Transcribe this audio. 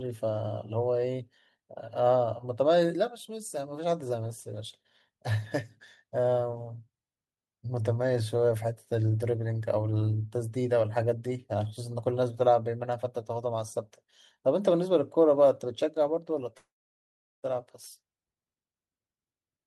فاللي هو إيه آه متميز لا مش ميسي يعني مفيش حد زي ميسي يا باشا متميز شوية في حتة الدريبلينج أو التسديدة والحاجات دي يعني خصوصا إن كل الناس بتلعب بيمينها فأنت بتاخدها مع الثابتة طب أنت بالنسبة للكورة بقى أنت بتشجع برضو ولا بتلعب بس؟